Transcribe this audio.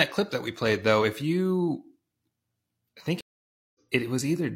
that clip that we played though, if you I think it was either